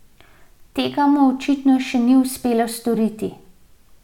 Tega mu očitno še ni uspelo storiti.